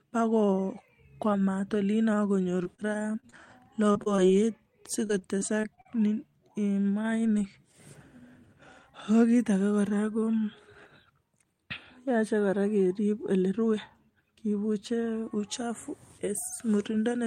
koba olin si konyor baiboyet asi kotesak mayainik akokit age kora ko yachei kerib ole menyei. kebuche uchafu